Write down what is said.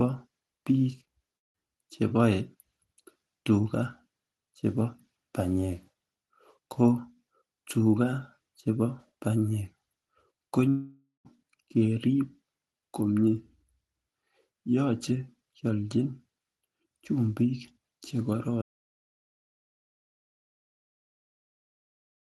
bik chebole tugaa chebo panyek ko tugaa chebo panyek keripto komie yoche kiolchin chekororon sikopit